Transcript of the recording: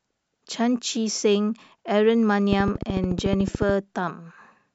Chan Chee Seng Aaron Maniam and Jennifer Tham